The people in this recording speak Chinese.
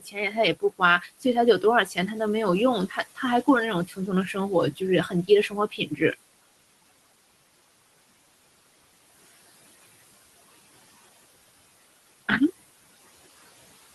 钱也他也不花，所以他有多少钱他都没有用，他他还过着那种穷穷的生活，就是很低的生活品质，